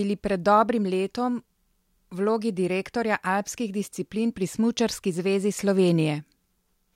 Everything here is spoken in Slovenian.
bili pred dobrim letom vlogi direktorja alpskih disciplin pri Smučarski zvezi Slovenije?